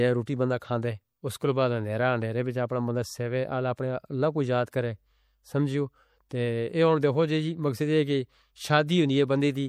روٹی بندہ کھاندے، اس کول بادن اندھیرے اندر اپنا مندہ سےوے، آپنانا لکھو یاد کرے، سمجھو، تے یہ آن دی ہو جا جی مقصد ہے کہ شادی ہوندی ہے بندے دی،